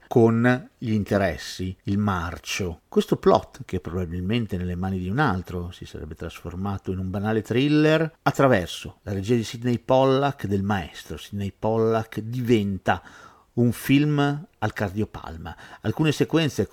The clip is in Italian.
con gli interessi, il marcio. Questo plot, che probabilmente nelle mani di un altro si sarebbe trasformato in un banale thriller, attraverso la regia di Sidney Pollack del maestro, Sidney Pollack diventa un film al cardiopalma. Alcune sequenze,